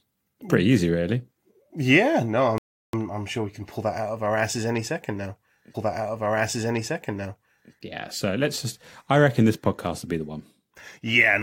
Pretty easy, really. Yeah, no, I'm I'm sure we can pull that out of our asses any second now. Yeah, so let's just. I reckon this podcast will be the one. Yeah,